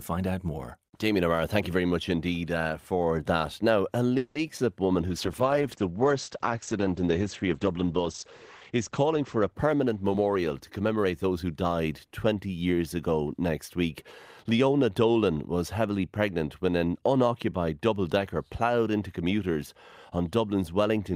find out more. Damien O'Mara, thank you very much indeed uh, for that. Now, a Leixlip woman who survived the worst accident in the history of Dublin bus is calling for a permanent memorial to commemorate those who died 20 years ago next week. Leona Dolan was heavily pregnant when an unoccupied double decker ploughed into commuters on Dublin's Wellington